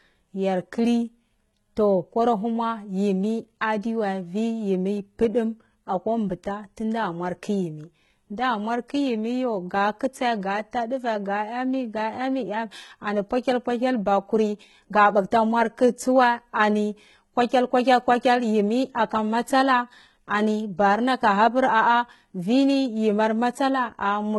yar kli toh kwarhuma yar kli toh kwoshuma yimi aduwai vwi yimi putum akwa mbuta tayara mwar kutsi yimi nda mwar kuyimi yo ga kitsi ya ta duvai gaya mi gaya mi ani pak hal patial makuri ga pata mvar kutsi doma ani kwakial kwakial kwakial yimmi aka masala ani ywi ni borna ha pur aka masala ani ywi ni borna ha pur aka masala ah ah mur